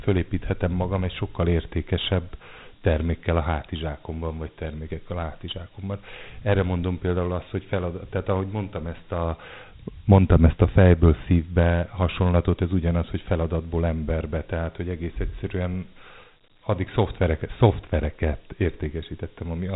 fölépíthetem magam egy sokkal értékesebb termékkel a hátizsákomban, vagy termékekkel a hátizsákomban. Erre mondom például azt, hogy feladat, tehát ahogy mondtam ezt a, mondtam ezt a fejből szívbe hasonlatot, ez ugyanaz, hogy feladatból emberbe, tehát hogy egész egyszerűen addig szoftverek, szoftvereket értékesítettem, ami